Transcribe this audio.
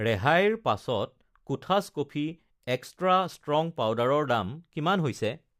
ৰেহাইৰ পাছত কোঠাছ কফি এক্সট্ৰা ষ্ট্ৰং পাউদাৰৰ দাম কিমান হৈছে?